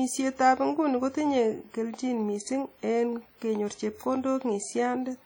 Temisietab inguni kotinye keljin missing eng kenyor chepkondok ngisiandet